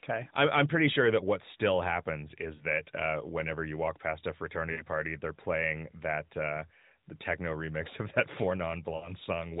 Okay, I'm, I'm pretty sure that what still happens is that uh, whenever you walk past a fraternity party, they're playing that uh, the techno remix of that Four Non non-blond song.